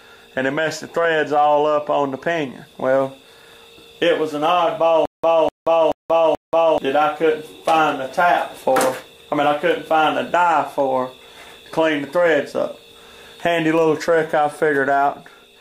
and it messed the threads all up on the pinion. Well, it was an oddball that I couldn't find the tap for. I mean, I couldn't find a die for to clean the threads up. Handy little trick I figured out